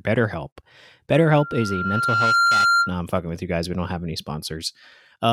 BetterHelp. BetterHelp is a mental health platform. No, I'm fucking with you guys. We don't have any sponsors.